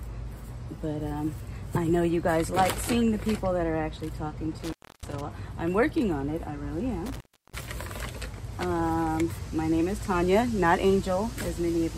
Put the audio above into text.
But um, I know you guys like seeing the people that are actually talking so I'm working on it. I really am. Um, my name is Tanya, not Angel, as many of you